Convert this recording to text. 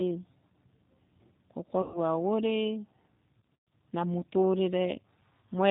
gukorwa wa